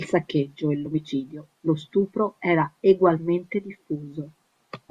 saccheggio e l'omicidio, lo stupro era egualmente diffuso.